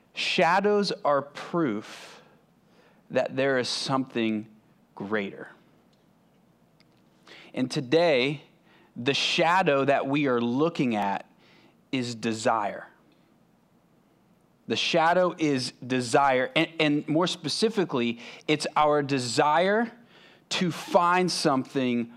Shadows are proof that there is something greater. And today, the shadow that we are looking at is desire. The shadow is desire. And, and more specifically, it's our desire to find something